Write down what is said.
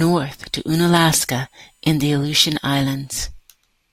north to Unalaska in the Aleutian Islands.